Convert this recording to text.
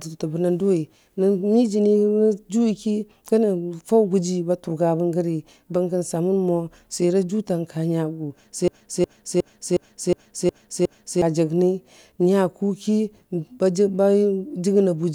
jini bənən dʊi, nən mejini nən jʊwiki, ki kənən faʊ gʊji ba tʊga bən gərə bəngən samən mo swer a jʊtang ka nyagʊ, swer jəg ni, nya kww ki ba jogən a